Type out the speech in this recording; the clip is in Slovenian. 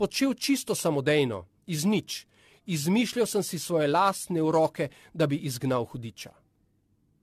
počel čisto samodejno, iz nič, izmišljal sem si svoje lastne uroke, da bi izgnal hudiča.